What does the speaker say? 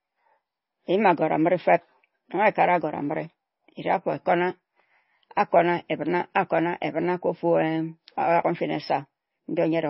nyim agore amerie feb. Non ekare agore a-merie, eri-afo ekun-na akuna-ebin-na, akuna ebin-na eeh ka ofu ee oyorghe nfin esa ka ofu